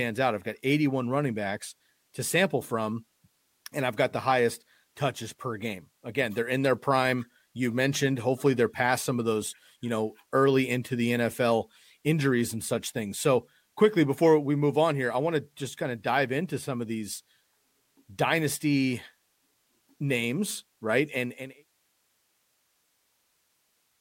stands out. I've got 81 running backs to sample from, and I've got the highest touches per game. Again, they're in their prime. You mentioned hopefully they're past some of those, you know, early into the NFL injuries and such things. So, quickly before we move on here, I want to just kind of dive into some of these dynasty names, right? And and ages specifically. And I'm just going to mm-hmm. rattle off